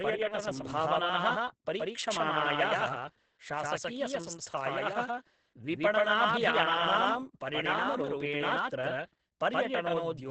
पर्यटनसंभावनाः परीक्षमाणायाः शासकीयसंस्थायाः विपणनाभियानानां परिणामरूपेणात्र पर्यटनोद्योगः